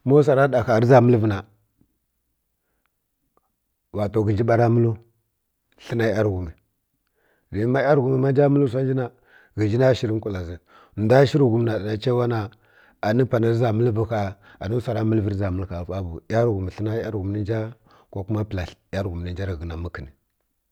mawsara ɗa rǝza mǝlǝvi khi na wato ghǝnji ɓara mǝlu tlǝnaˈyarughum ˈyarughum ma nja mǝllǝ wsa nji na ghǝnji na shiri nkwala zi ndwa shi rǝ ghum na mbanǝ ɗarǝna anǝ pana rǝ zha mǝlǝvǝ kha anǝ wsa ra saa rǝza mǝlǝvǝ khau ˈyarughum tlǝna ˈyarughum ninja kokuma pǝla ˈyarughumninja rǝ ghena mǝkǝnǝ